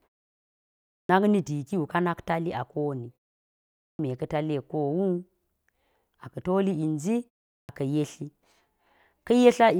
nak ni diki wu ka na̱k tali a koni, kume ka̱ tali yek nko wu, a ka̱ toli inji a ka̱ yetli, ka̱ yetl a